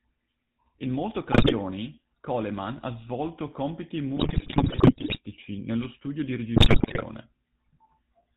In molte occasioni, Coleman ha svolto compiti multi-strumentistici nello studio di registrazione.